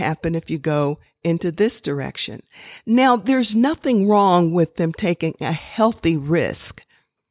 happen if you go into this direction? Now, there's nothing wrong with them taking a healthy risk